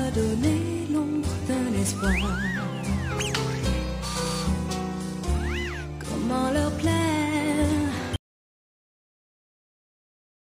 donner l'ombre d'un espoir.